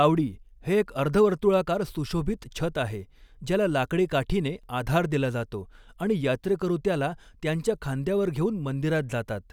कावडी हे एक अर्धवर्तुळाकार, सुशोभित छत आहे ज्याला लाकडी काठीने आधार दिला जातो आणि यात्रेकरू त्याला त्यांच्या खांद्यावर घेऊन मंदिरात जातात.